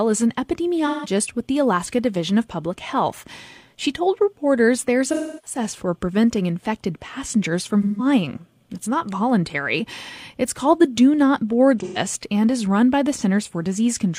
is an epidemiologist with the Alaska Division of Public Health. She told reporters there's process for preventing infected passengers from flying. It's not voluntary. It's called the Do Not Board list and is run by the Centers for Disease